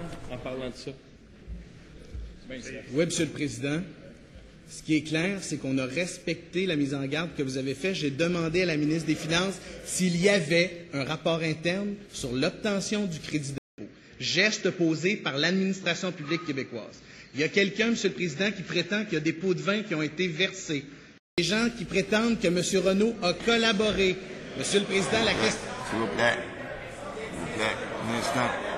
En parlant de ça. Ben, oui, Monsieur le Président. Ce qui est clair, c'est qu'on a respecté la mise en garde que vous avez faite. J'ai demandé à la ministre des Finances s'il y avait un rapport interne sur l'obtention du crédit d'impôt, geste posé par l'administration publique québécoise. Il y a quelqu'un, Monsieur le Président, qui prétend qu'il y a des pots de vin qui ont été versés. Il y a des gens qui prétendent que M. Renault a collaboré. Monsieur le Président, la question. S'il vous plaît plaît, un instant.